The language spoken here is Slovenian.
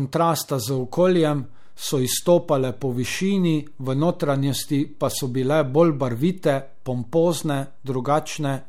kontrasta z okoljem, so izstopale po višini, v notranjosti pa so bile bolj barvite, pompozne, drugačne